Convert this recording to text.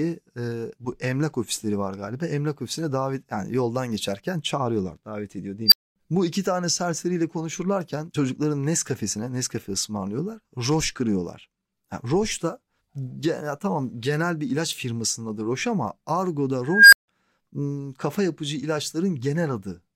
e, bu emlak ofisleri var galiba. Emlak ofisine davet yani yoldan geçerken çağırıyorlar. Davet ediyor Bu iki tane serseriyle konuşurlarken çocukların Nescafe'sine Nescafe ısmarlıyorlar. Roş kırıyorlar. Yani Roş da ya tamam genel bir ilaç firmasının adı Roche ama Argo'da kafa yapıcı ilaçların genel adı.